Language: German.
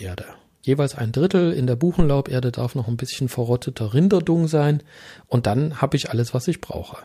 Jeweils ein Drittel in der Buchenlauberde darf noch ein bisschen verrotteter Rinderdung sein und dann habe ich alles, was ich brauche.